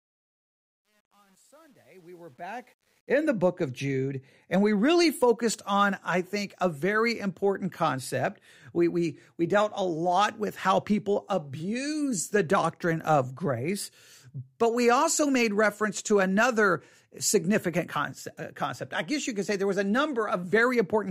Jude. And on Sunday, we were back in the book of Jude, and we really focused on, I think, a very important concept. We, we, we dealt a lot with how people abuse the doctrine of grace, but we also made reference to another significant concept, uh, concept. I guess you could say there was a number of very important